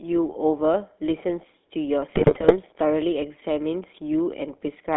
you over listens to your symptoms thoroughly examines you and prescribes